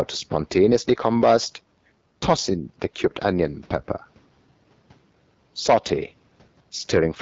to spontaneously combust, toss in the cubed onion pepper. Saute, stirring